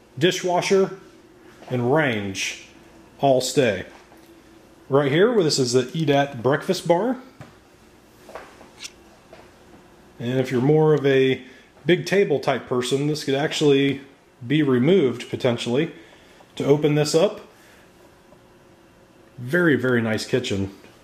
dishwasher, and range all stay. Right here, this is the Eat At breakfast bar. And if you're more of a big table type person, this could actually be removed potentially. To open this up, very, very nice kitchen.